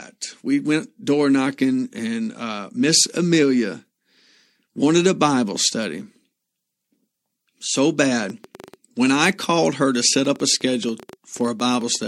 that. We went door knocking and uh, Miss Amelia wanted a Bible study so bad when I called her to set up a schedule for a Bible study,